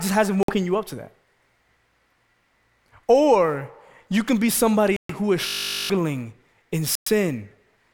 just hasn't woken you up to that. Or you can be somebody who is struggling in sin,